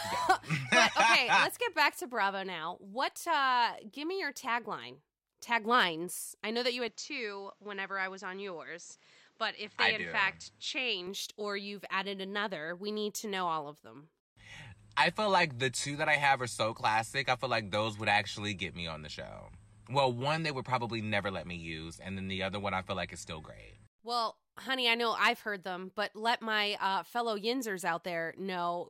yeah. but, okay, let's get back to Bravo now. What? Uh, give me your tagline. Taglines. I know that you had two whenever I was on yours, but if they I in do. fact changed or you've added another, we need to know all of them. I feel like the two that I have are so classic. I feel like those would actually get me on the show. Well, one they would probably never let me use, and then the other one I feel like is still great. Well, honey, I know I've heard them, but let my uh, fellow Yinzers out there know